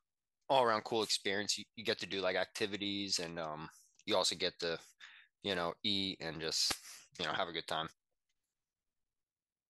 all around cool experience. You, you get to do like activities and um you also get to, you know, eat and just, you know, have a good time.